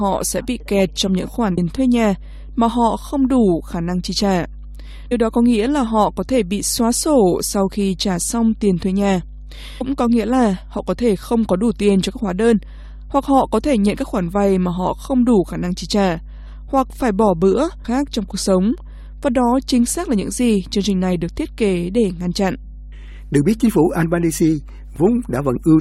họ sẽ bị kẹt trong những khoản tiền thuê nhà mà họ không đủ khả năng chi trả. Điều đó có nghĩa là họ có thể bị xóa sổ sau khi trả xong tiền thuê nhà. cũng có nghĩa là họ có thể không có đủ tiền cho các hóa đơn, hoặc họ có thể nhận các khoản vay mà họ không đủ khả năng chi trả, hoặc phải bỏ bữa khác trong cuộc sống. Và đó chính xác là những gì chương trình này được thiết kế để ngăn chặn. Được biết chính phủ Albanese vốn đã vận ưu